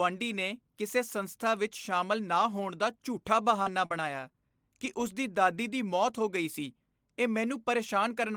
ਗੁਆਂਢੀ ਨੇ ਕਿਸੇ ਸੰਸਥਾ ਵਿੱਚ ਸ਼ਾਮਲ ਨਾ ਹੋਣ ਦਾ ਝੂਠਾ ਬਹਾਨਾ ਬਣਾਇਆ ਕਿ ਉਸ ਦੀ ਦਾਦੀ ਦੀ ਮੌਤ ਹੋ ਗਈ ਸੀ, ਇਹ ਮੈਨੂੰ ਪਰੇਸ਼ਾਨ ਕਰਨ